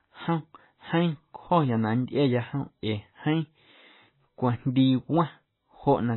jom jeeⁿ ncjoya na nntꞌiaya jom ee jeeⁿ cwajndii waⁿ joꞌ na